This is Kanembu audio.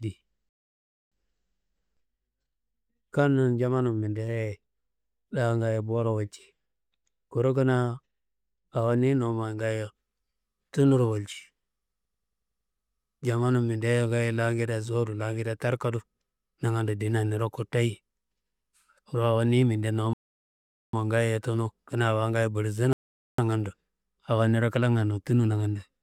tidi, kanun jamanum mindeaye la ngaayo boro walci, kuru kanaa awo niyi nowuma ngaayo tunuro walci, jamanum mindea ngaayo langede sowudu, langede tarkadu nangando ndina niro kottayi, do awo niyi minde nowuma ngaayo tunu kanaa awo ngaayo bulimsu nagando, awo niro klanga nottunu nangando